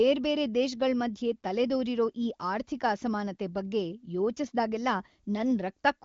ಬೇರ್ಬೇರೆ ದೇಶಗಳ್‌ ಮಧ್ಯೆ ತಲೆದೋರಿರೋ ಈ ಆರ್ಥಿಕ ಅಸಮಾನತೆ ಬಗ್ಗೆ ಯೋಚಿಸ್ದಾಗೆಲ್ಲ ನನ್‌ ರಕ್ತ